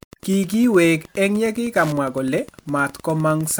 Kikiweek eng' yakimwaa kole matkomong'